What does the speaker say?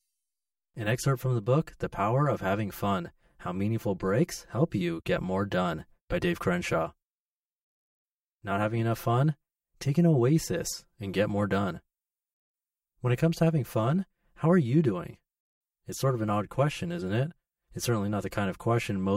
An excerpt from the book, The Power of Having Fun How Meaningful Breaks Help You Get More Done by Dave Crenshaw. Not having enough fun? Take an oasis and get more done. When it comes to having fun, how are you doing? It's sort of an odd question, isn't it? It's certainly not the kind of question most